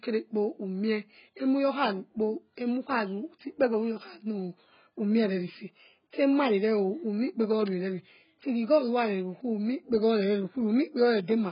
ke rekpo umie emuyor kharukpo emu ogoro ruyokhano emuyokharukpo emukharu sti pegu roru yor khano umierereze ste mara reo umikpegorue rere irigho ruka rero kuo umikpeghoro reroku umikp ghoro redema